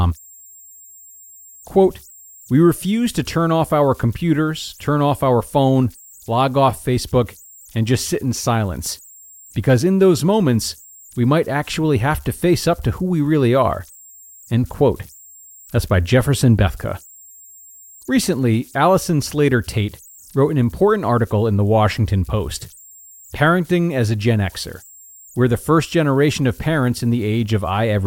Quote we refuse to turn off our computers, turn off our phone, log off Facebook, and just sit in silence. Because in those moments, we might actually have to face up to who we really are. End quote. That's by Jefferson Bethke. Recently, Allison Slater Tate wrote an important article in the Washington Post Parenting as a Gen Xer. We're the first generation of parents in the age of I